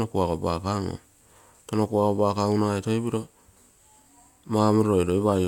kuago opakan oo. Tono apakangu nagai toi upiro maumoro loiloipai,